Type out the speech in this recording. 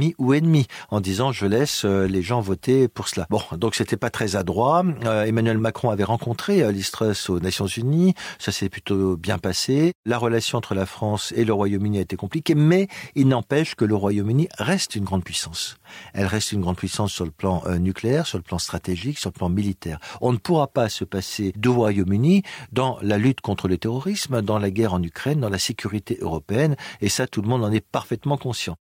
ou ennemi, en disant je laisse les gens voter pour cela. Bon, donc c'était pas très adroit. Emmanuel Macron avait rencontré l'Istrus aux Nations Unies s'est plutôt bien passé. La relation entre la France et le Royaume-Uni a été compliquée, mais il n'empêche que le Royaume-Uni reste une grande puissance. Elle reste une grande puissance sur le plan euh, nucléaire, sur le plan stratégique, sur le plan militaire. On ne pourra pas se passer du Royaume-Uni dans la lutte contre le terrorisme, dans la guerre en Ukraine, dans la sécurité européenne, et ça, tout le monde en est parfaitement conscient.